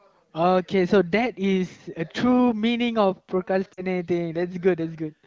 okay so that is a true meaning procrastinating that's good that's good